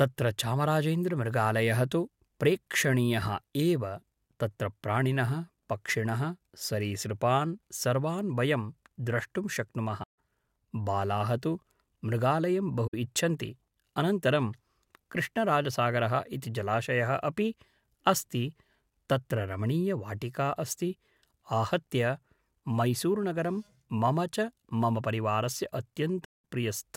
तत्र चामराजेन्द्रमृगालयः तु प्रेक्षणीयः एव तत्र प्राणिनः पक्षिणः सरीसृपान् सर्वान् वयं द्रष्टुं शक्नुमः बालाः तु मृगालयं बहु इच्छन्ति अनन्तरं कृष्णराजसागरः इति जलाशयः अपि अस्ति तत्र रमणीयवाटिका अस्ति आहत्य मैसूरुनगरं मम च मम परिवारस्य अत्यन्तं